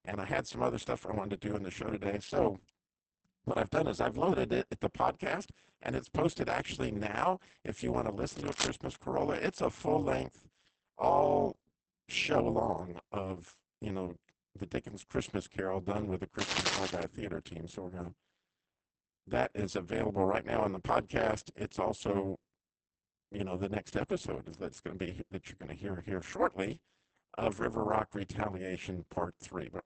and I had some other stuff I wanted to do in the show today. So, what I've done is I've loaded it at the podcast, and it's posted actually now. If you want to listen to a Christmas Corolla, it's a full length, all show long of you know the Dickens Christmas Carol done with the Christian Car Guy Theater team. So we're gonna that is available right now on the podcast. It's also, you know, the next episode is that's going to be that you're going to hear here shortly of River Rock Retaliation Part 3. But